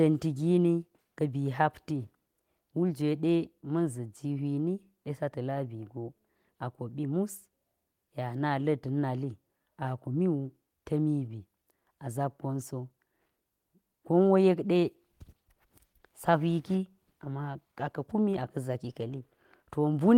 da̱nti gini, ga̱ bi hapti, wul jweɗe ma̱n za̱t jii hwi ni ɗe saa ta̱la bi go, a koɓi mus, ya na la̱t na̱ nali, a kumi wu. ta̱mi bi, a zak gon so. Gon wo yek ɗe saa hwi ki, amma a ka̱ kumi a ka̱ zaki ka̱li, to mbuni